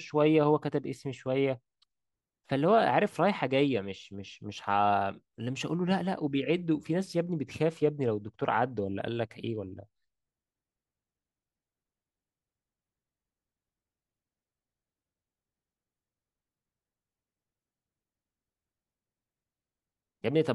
شويه هو كتب اسمي شويه فاللي هو عارف رايحه جايه مش مش مش ح... اللي مش هقول له لا لا وبيعدوا في ناس يا ابني بتخاف يا ابني لو الدكتور عد ولا قال لك ايه ولا يا ابني طب